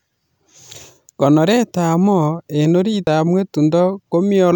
Konoretab Mo en oritab Ng'etundo komi